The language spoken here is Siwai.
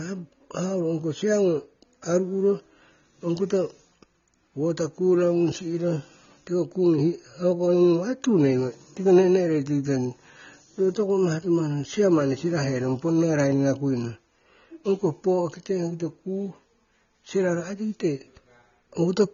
hauro ongko chair ngung aru'ro, ongkoh water cooler ngung aru'ro, tuu neimo tiki ne'ne'roi tuhetong. Ong toku amah timah chair manni siraherong ponna raini ngakuino, siraro ai tikite ro owokoto